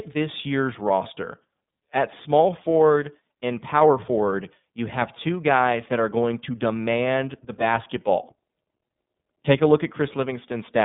at this year's roster. At small forward and power forward, you have two guys that are going to demand the basketball. Take a look at Chris Livingston's